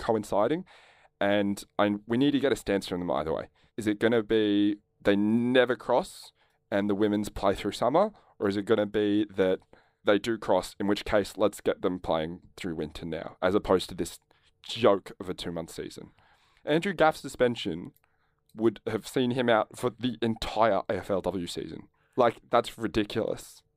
coinciding. And I, we need to get a stance from them either way. Is it going to be they never cross and the women's play through summer, or is it going to be that they do cross, in which case let's get them playing through winter now, as opposed to this joke of a two month season? Andrew Gaff's suspension would have seen him out for the entire AFLW season. Like, that's ridiculous.